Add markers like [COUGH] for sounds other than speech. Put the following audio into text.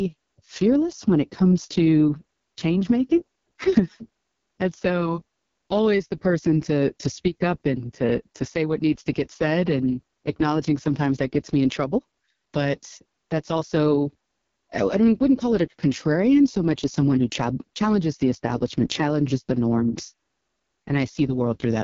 fearless when it comes to change making. [LAUGHS] and so always the person to to speak up and to to say what needs to get said and acknowledging sometimes that gets me in trouble, but that's also I wouldn't call it a contrarian so much as someone who challenges the establishment, challenges the norms. And I see the world through that